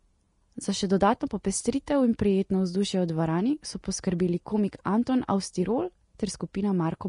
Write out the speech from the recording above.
Za še dodatno popestritev in prijetno vzdušje v dvorani so poskrbeli komik Anton aus Tirol ter skupina Marko